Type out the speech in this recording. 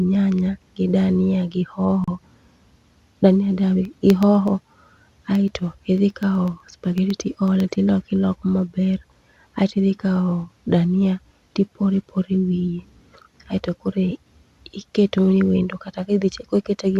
nyanya gi dhania gi hoho ae to idhi kawo supergheti ti ole ti loko loko maber ae ti dhia kawo dhania tipore pore wiye ae to koro iketo ne wendo kata kikite gi